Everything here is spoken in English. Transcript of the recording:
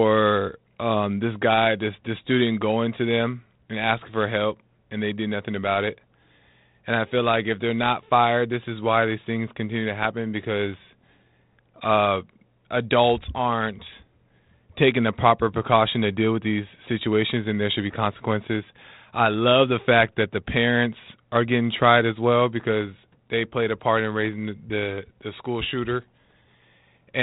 for um, this guy, this this student going to them and asking for help, and they did nothing about it. And I feel like if they're not fired, this is why these things continue to happen because uh, adults aren't taking the proper precaution to deal with these situations and there should be consequences. I love the fact that the parents are getting tried as well because they played a part in raising the, the, the school shooter.